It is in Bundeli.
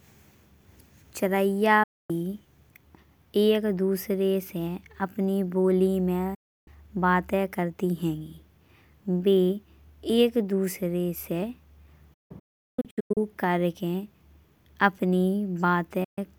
चिरैया भी एक दूसरे से अपनी बोली में बाते करती हैं। वे एक दूसरे से चू चू करके अपनी बाते